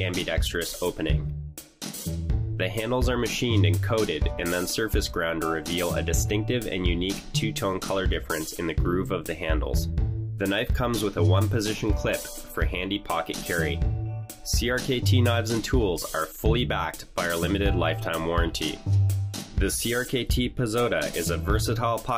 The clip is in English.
ambidextrous opening. The handles are machined and coated and then surface ground to reveal a distinctive and unique two-tone color difference in the groove of the handles. The knife comes with a one-position clip for handy pocket carry. CRKT knives and tools are fully backed by our limited lifetime warranty. The CRKT Pazoda is a versatile